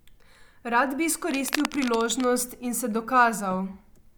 Rad bi izkoristil priložnost in se dokazal.